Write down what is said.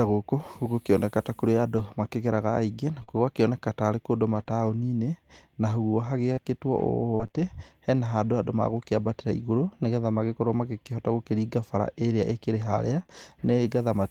gũkũ gũgũkũoneka ta kũrĩ andũ makĩgeraga aingĩ, gũgakĩoneka tarĩ kũndũ mataũni-inĩ, naguo hagĩakĩtwo ũũ atĩ, hena handũ andũ megũkĩambatĩra igũrũ, nĩgetha magĩkorwo magĩkĩhota gũkĩringa bara ĩrĩa ĩkĩrĩ harĩa, nĩgetha